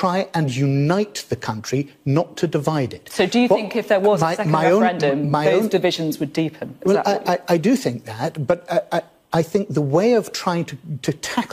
try and unite the country, not to divide it. So, do you think if there was my, a second referendum, own, those own... divisions would deepen? Is well, I, I, I, do think that, but I, I think the way of trying to, to tackle